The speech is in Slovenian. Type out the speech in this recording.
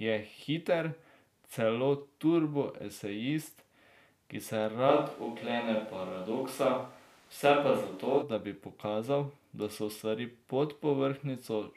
Je hiter, celo turbo esejist, ki se rad oklene paradoksa, vse pa zato, da bi pokazal, da so stvari pod povrhnjico